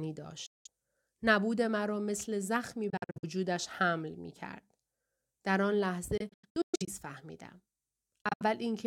داشت. نبود مرا مثل زخمی بر وجودش حمل می کرد. در آن لحظه دو چیز فهمیدم. اول اینکه